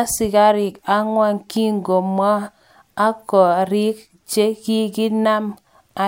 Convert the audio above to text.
asikarik agwan kikimwog ak kariik chi nekikakinam